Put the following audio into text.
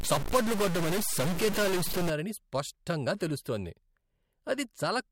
చప్పట్లు కొట్టమని సంకేతాలు ఇస్తున్నారని స్పష్టంగా తెలుస్తోంది, అది చాలా